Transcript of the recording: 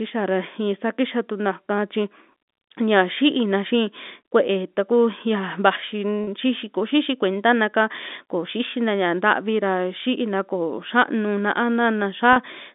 xixia ra i'i saa kixa tunaka chi ña xiina xii kue'e taku yia vaxi xixi ko- xixi kuentana'ka ko xixina ña'a ntavi ra xiina koo xiantu naa na na xia